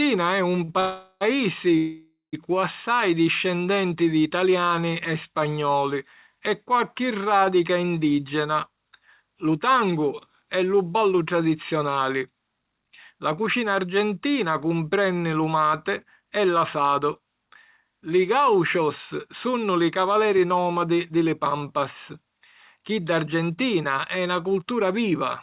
è un paisi cu assai discendenti di italiani e spagnoli e qualchi ràdica indìgena. Lu tangu è lu ballu tradizionali. La cucina argentina cumprenni lu mate e l’asado. Li gauchos sunnu li cavaleri nòmadi di li pampas. Chidda argentina è na cultura viva,